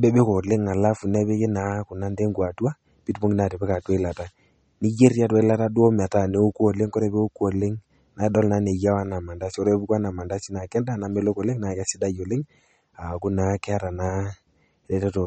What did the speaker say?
nabebek oleng' halafu nepiki naa ndengu atua pitumoki naa atipika atua eilata, niyerr naa tiatua eilata metaa neoku oleng'. Ore peoku oleng' nidol naa anaa eyiau anaa mandasi. Ore peepuku anaa mandasi naa kendaa namelok oleng' naa kesidai oleng' aaku naa keata ereteto